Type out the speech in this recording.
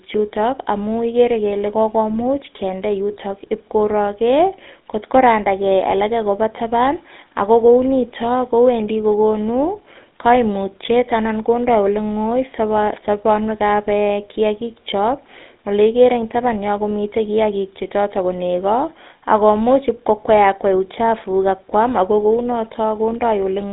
yutok amun igeri ile kokomuch konde yutok ib koroge atko randagei alake koba taban. Nitok kowendi kokonu koimutyet akomuch konde oleng'oi kiakik ole igere eng tapan, ko nego komuch konem chafuk ak koam kou notok kondoi